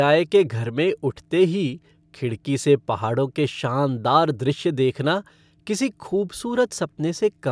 किराए के घर में उठते ही खिड़की से पहाड़ों के शानदार दृश्य देखना किसी ख़ूबसूरत सपने से कम